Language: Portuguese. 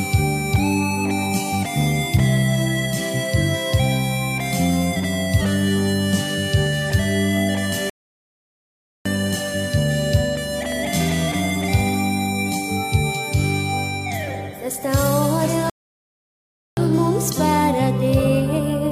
Agora perguntamos para Deus: